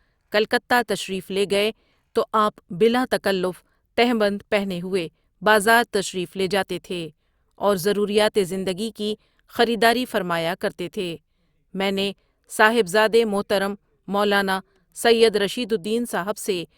کلکتہ تشریف لے گئے تو آپ بلا تکلف تہبند پہنے ہوئے بازار تشریف لیجاتے تھے اور ضروریات زندگی کی خریداری فرمایا کرتے تھے، میں نے صاحبزادے محترم مولانا سید رشید الدین صاحبؒ سے